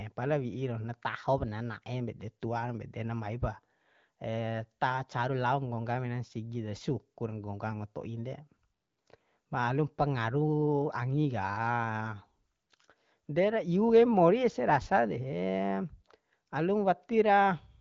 pala wi'iro na taho nana'e pede tuan pede na maipa ta caru lao nggongga mena sigi de sukura nggongga unga to'i de baalum pangaru ku angi ka de ra iu kaim mori ese rasa de alum watira